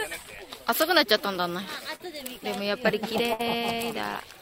浅くなっちゃったんだなでもやっぱり綺麗だ